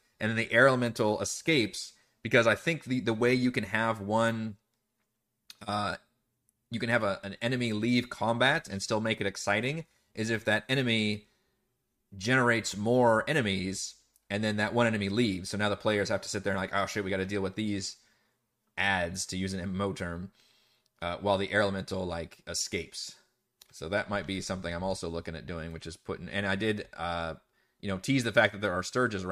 and then the air elemental escapes. Because I think the the way you can have one, uh, you can have a, an enemy leave combat and still make it exciting is if that enemy generates more enemies, and then that one enemy leaves. So now the players have to sit there and like, oh shit, we got to deal with these adds to use an MMO term uh, while the air elemental like escapes. So that might be something I'm also looking at doing, which is putting. And I did, uh, you know, tease the fact that there are stirges